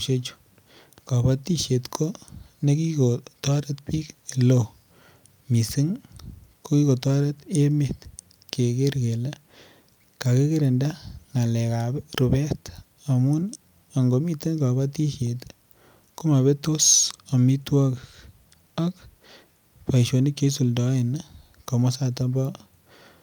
betushechu kabotishet ko nekikotoret biik ole oo mising' ko kikotoret emet keker kele kakikirinda ng'alekab rubet amun angomitei kabotishet komapetos omitwokik ak boishonik che isuldoen komosatak bo